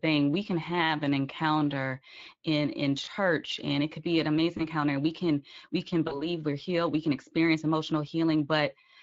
thing we can have an encounter in in church and it could be an amazing encounter we can we can believe we're healed we can experience emotional healing but